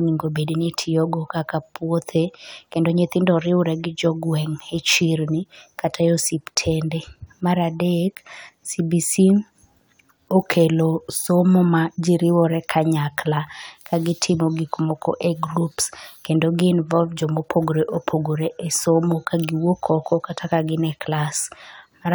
onengo bedni tiyogo kaka puothe kendo nyithindo riwre gi jong'weng' echirni kata e ospitende. Mar adek cbc okelo somo ma jii riwore kanyakla ka gi timo gik moko e groups kendo gi involve joma opogore opogre e somo ka gi wuok oko kata kagin e klas. Mar